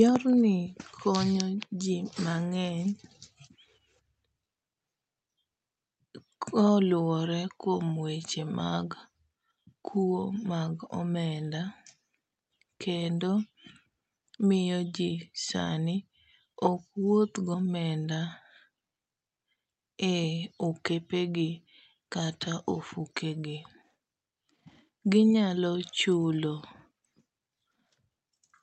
Yorni konyo ji mang'eny koluwore kuom weche mag kuo mag omenda. Kendo miyo ji sani ok wuoth gi omenda e okepe gi, kata e ofuke gi. Ginyalo chulo